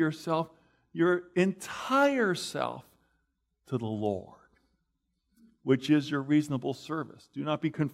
yourself, your entire self to the Lord, which is your reasonable service. Do not be